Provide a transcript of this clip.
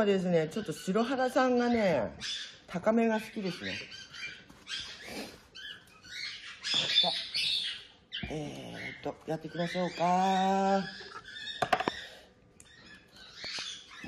ですね、ちょっと白原さんがね、高めが好きですね。さあ、えー、っと、やっていきましょうか。あ